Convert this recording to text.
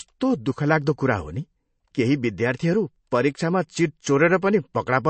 कस्तो दुखलाग्दो कुरा हो नि, केही विद्यार्थीहरू परीक्षामा चिट चोरेर पनि पकडा